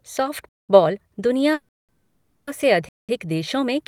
softball दुनिया से अधिक देशों में